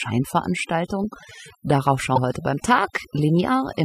Scheinveranstaltung? Darauf schauen heute beim Tag, linear im